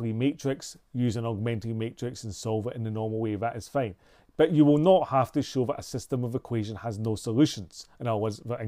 matrix. Use an augmenting matrix and solve it in the normal way, that is fine. But you will not have to show that a system of equation has no solutions. In other words, they're